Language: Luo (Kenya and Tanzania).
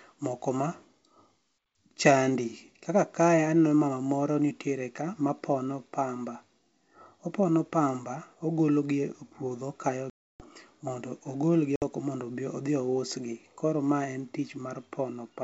moko machandi. Kaka aneno mama moro mapono pamba. Opono pamba ogologi epuodho, okayogi mondo odhi ousgi. Koro mae en tich mar pono